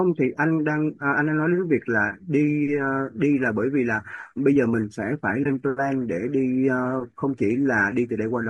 không thì anh đang à, anh đang nói đến việc là đi ờ, đi là bởi vì là bây giờ mình sẽ phải lên plan để đi ờ, không chỉ là đi từ đây qua